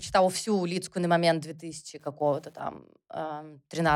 прочитала всю Улицку на момент 2000 какого-то там 13